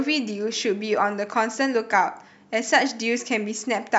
trophy deal should be on the constant lookout as such deals can be snapped